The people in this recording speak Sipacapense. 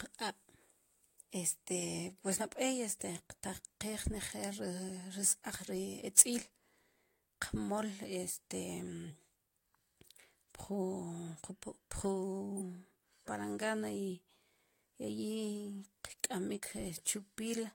qq'ab' este pues nab'ey este qtaqij nejel ri ri s-aaq ri i tz'iil qmol este pju pju palangana i yayi qk'amik chu piil